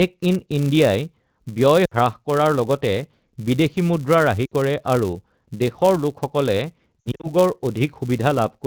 make in ইণ্ডিয়াই ব্যয় হ্ৰাস কৰাৰ লগতে বিদেশী মুদ্ৰা ৰাহি কৰে আৰু দেশৰ লোকসকলে নিউগৰ অধিক সুবিধা লাভ